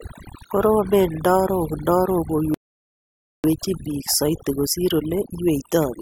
Koromen ndarok, ndarok koywei biik soiti kosir ole iyweito